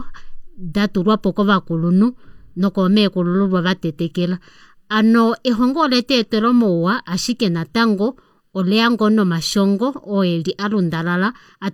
datulwapo kovakulunhu nokomeekulululwa vatetekela hano elongo oletweetela omauwa ashike natango oleya ngoo nomashongo oo eli alundulala